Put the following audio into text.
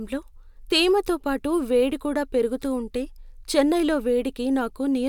తేమతో పాటు వేడి కూడా పెరగుతూ ఉంటే చెన్నైలో వేడికి నాకు